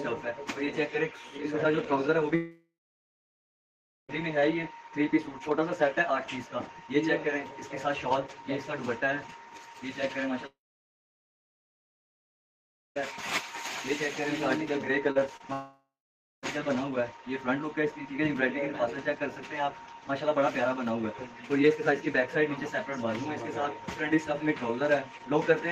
stuff है और तो ये चेक करें इसके साथ जो ट्राउजर है वो भी में है ये थ्री पीस सूट छोटा सा सेट है आठ पीस का ये चेक करें इसके साथ शॉल ये इसका दुपट्टा है ये चेक करें माशाल्लाह है ये चेक करें एक आर्टिकल ग्रे कलर आर्टिकल बना हुआ है ये फ्रंट लुक का इसकी ठीक है ब्राइटी के पास चेक कर सकते हैं आप माशाल्लाह बड़ा प्यारा बना हुआ है और तो ये इसके साथ इसकी बैक साइड नीचे सेपरेट बाजू है इसके साथ ट्रेंडी स्टफ में ट्राउजर है लोग करते